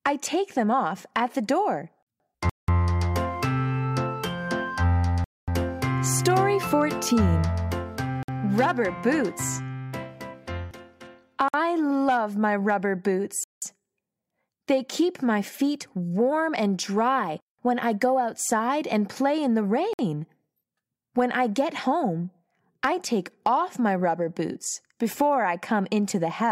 I take them off at the door. Story 14 Rubber Boots. I love my rubber boots. They keep my feet warm and dry when I go outside and play in the rain. When I get home, I take off my rubber boots before I come into the